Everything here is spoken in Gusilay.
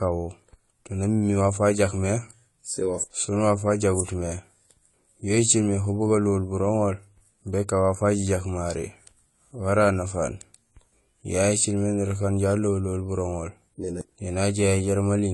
wo. To namimi waaf wajaak mé sén waaf wa jagutmé. Yo écilmé ho bugalohul buroŋol békaan waaf wajajaak maré wara anafaan. Yayé écilmé nurok aan inja alohul lohul buroŋol, éni ayahé jaraam aling.